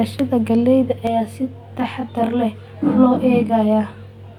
Beerashada galleyda ayaa si taxadar leh loo eegayaa.